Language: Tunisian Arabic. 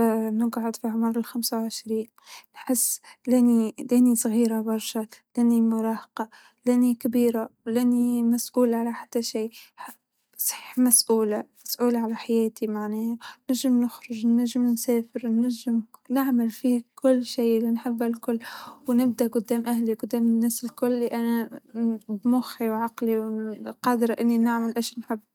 هذه الفترة ال-الوحيدة في حياتي اللي ما كان عندي فيها مشاكل، فالحمد لله عليها لحظة الطفولة.